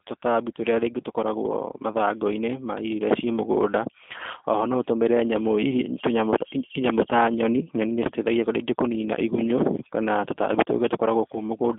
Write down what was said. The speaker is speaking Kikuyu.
tũtambi tũrĩa rĩngĩ tũkoragwo mathangũ-inĩ ma irio iria ciĩ mũgũnda, o ho no ũtũmĩre nyamũ ta nyoni. Nyoni nĩ citeithagia rĩngĩ kũnina igunyũ kana tũtambi tũngĩ tũkoragwo kou mũgũnda-inĩ